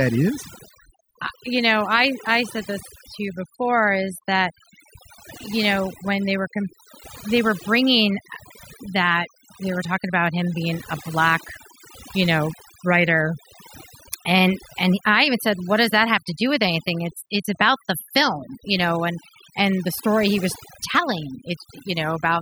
that is? Uh, you know, I I said this to you before is that uh, you know when they were comp- they were bringing uh, that they were talking about him being a black you know writer and and i even said what does that have to do with anything it's it's about the film you know and and the story he was telling it you know about